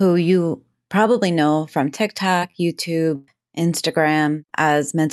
who you probably know from TikTok, YouTube, Instagram as mental